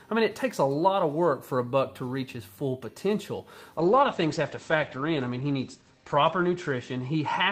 I mean, it takes a lot of work for a buck to reach his full potential. A lot of things have to factor in. I mean, he needs proper nutrition. He has